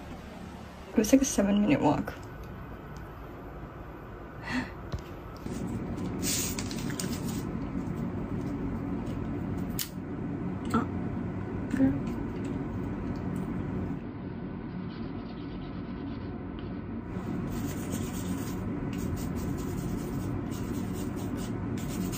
It was like a seven minute walk. girl.